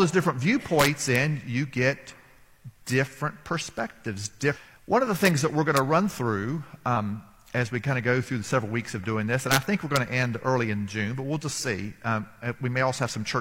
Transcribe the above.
those different viewpoints in, you get different perspectives, different One of the things that we're going to run through um, as we kind of go through the several weeks of doing this, and I think we're going to end early in June, but we'll just see. Um, we may also have some church